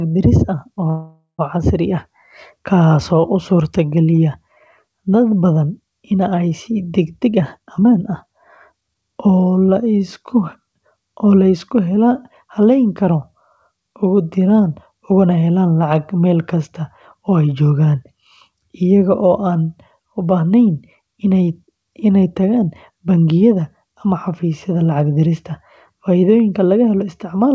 lacag-diris ah oo casri ah, kaasoo u suurta galiyay dad badan inay si degdeg ah, ammaan ah, oo la isku halleyn karo ugu diraan ugana helaan lacag meel kasta oo ay joogaan, iyaga oo aan u baahnayn inay tagaan bangiyada ama xafiisyada lacag dirista. Faa’iidooyinka laga helo isticmaalka